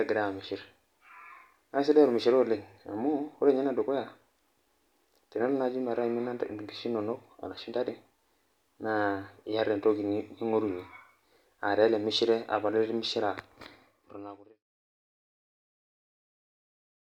egirai amishir na kesidai ormishire oleng amu tenelo nai neaku imina nkishu inonok ashu ntare na iyata entoki ningorunye aara elemishire apa litimishira amu entoki sidia ena